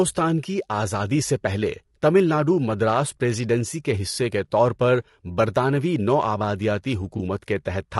ہندوستان کی آزادی سے پہلے، تمل ناڈو مدراس پریزیڈنسی کے حصے کے طور پر برطانوی نوآبادیاتی حکومت کے تحت تھا۔